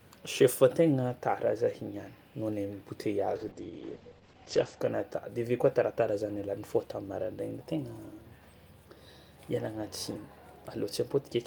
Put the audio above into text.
chef fô tegna tara za i niany nohon'ny embouteillage de tsy afaka nata de avy eo koa taratara za niala nifôha tam'maraindraigna tegna ialagna tsiny, aleo tsy hampodiko eky